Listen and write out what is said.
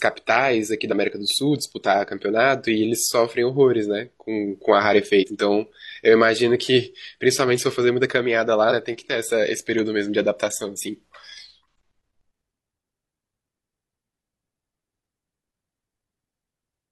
capitais aqui da América do Sul disputar campeonato e eles sofrem horrores, né? Com, com ar rarefeito. Então, eu imagino que, principalmente se for fazer muita caminhada lá, né? Tem que ter essa, esse período mesmo de adaptação, assim.